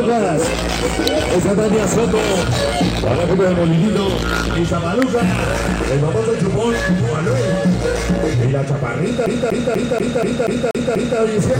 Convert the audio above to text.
burbujas. Esa Tania Soto. Para la de Molinito. Y Zamaluca. El papá de Chupón. Y la chaparrita de